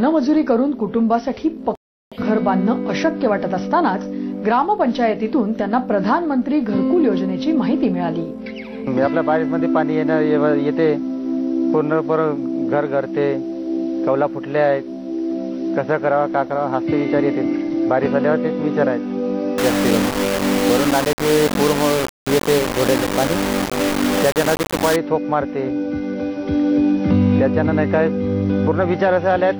वनमजुरी करून कुटुंबासाठी पक्क घर बांधणं अशक्य वाटत असतानाच ग्रामपंचायतीतून त्यांना प्रधानमंत्री घरकुल योजनेची माहिती मिळाली आपल्या बारीमध्ये पाणी येणार येते पूर्ण घर घरते कवला फुटल्या आहेत कसं करावं का करावं हाच विचार येते बारीक झाल्यावर तेच विचार आहेत जास्ती करून वरून नाल्याचे पूर येते धोड्याचं पाणी त्याच्यानं अजून तुपारी थोप मारते त्याच्यानं नाही काय पूर्ण विचार असे आले आहेत